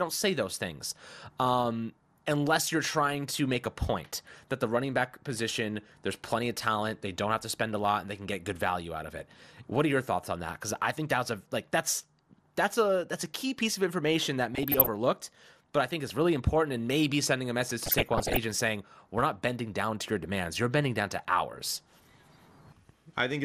don't say those things. Um, unless you're trying to make a point that the running back position, there's plenty of talent, they don't have to spend a lot, and they can get good value out of it. What are your thoughts on that? Because I think that's a like that's that's a that's a key piece of information that may be overlooked, but I think is really important and may be sending a message to Saquon's agent saying, "We're not bending down to your demands. You're bending down to ours." I think